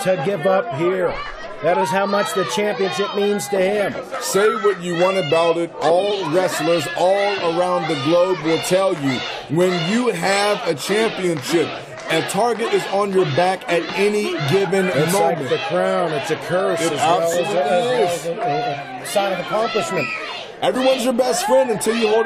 to give up here. That is how much the championship means to him. Say what you want about it. All wrestlers all around the globe will tell you when you have a championship, a target is on your back at any given it's moment. It's like the crown. It's a curse it as absolutely well as, a, as, well as a, a sign of accomplishment. Everyone's your best friend until you hold